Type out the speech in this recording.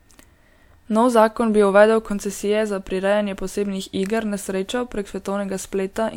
Nov zakon bi uvedel koncesije za prirejanje posebnih iger na srečo prek svetovnega spleta